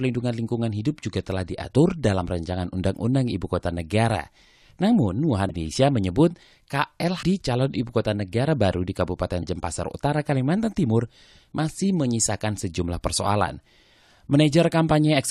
perlindungan lingkungan hidup juga telah diatur dalam rancangan Undang-Undang Ibu Kota Negara. Namun, Wahana Indonesia menyebut KLHS di calon ibu kota negara baru di Kabupaten Penajam Pasar Utara Kalimantan Timur masih menyisakan sejumlah persoalan. Manajer kampanye